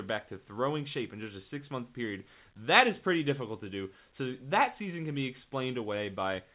back to throwing shape in just a six month period, that is pretty difficult to do. So that season can be explained away by